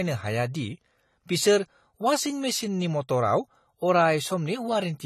हाया दि बिसोर वाशिं मेसिननि मटराव अराय समनि वारेन्टि